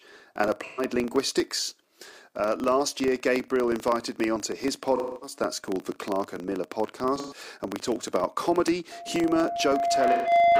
and applied linguistics. Uh, last year, Gabriel invited me onto his podcast. That's called the Clark and Miller Podcast. And we talked about comedy, humour, joke telling, the